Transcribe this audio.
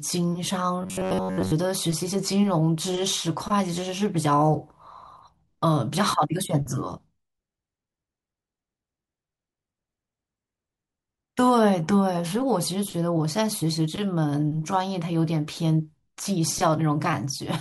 经商之类，或者觉得学习一些金融知识、会计知识是比较，呃，比较好的一个选择。对对，所以我其实觉得我现在学习这门专业，它有点偏技校那种感觉。